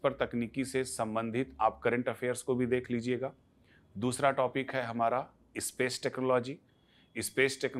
तकनीकी से संबंधित आप करंट अफेयर्स को भी देख लीजिएगा दूसरा टॉपिक है हमारा स्पेस टेक्नोलॉजी स्पेस